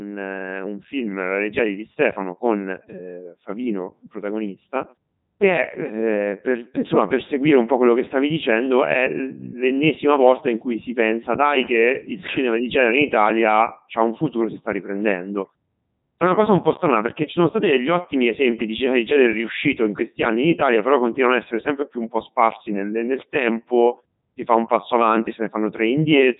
un, eh, un film eh, regia di Di Stefano con eh, Favino protagonista, che è, eh, per, per, insomma, per, seguire un po' quello che stavi dicendo, è l'ennesima volta in cui si pensa, dai, che il cinema di genere in Italia ha un futuro, si sta riprendendo. È una cosa un po' strana perché ci sono stati degli ottimi esempi di cinema di genere riuscito in questi anni in Italia, però continuano ad essere sempre più un po' sparsi nel, nel tempo, si fa un passo avanti, se ne fanno tre indietro